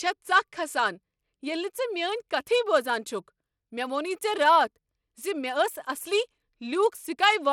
چھےٚ ژکھ کھسان ییلہِ نہٕ ژٕ میٲنۍ كتھٕیے بوزان چھُكھ۔ مےٚ ووٚنُے ژےٚ راتھ زِ مےٚ ٲس اكھ اصلی لِیوٗکھ سكایہِ